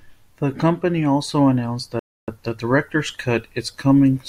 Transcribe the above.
The company also announced that "The Director's Cut" is coming